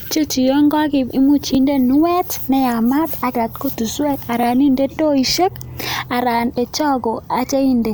chechu imuch kendee kinuet neyamat akirat kutuswek anan indeed indoishek anan